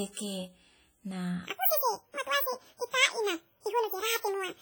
teke na akuse se matuwasi ita'ina ihun nojerate moa